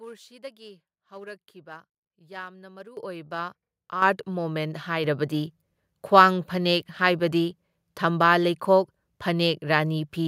ꯃꯅꯤꯄꯨꯔꯁꯤꯗꯒꯤ ꯍꯧꯔꯛꯈꯤꯕ ꯌꯥꯝꯅ ꯃꯔꯨ ꯑꯣꯏꯕ ꯑꯥꯔꯠ ꯃꯣꯃꯦꯟ ꯍꯥꯏꯔꯕꯗꯤ ꯈ꯭ꯋꯥꯡ ꯐꯅꯦꯛ ꯍꯥꯏꯕꯗꯤ ꯊꯝꯕꯥꯜ ꯂꯩꯈꯣꯛ ꯐꯅꯦꯛ ꯔꯥꯅꯤ ꯐꯤ